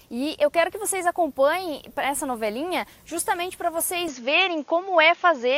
E eu quero que vocês acompanhem essa novelinha justamente para vocês verem como é fazer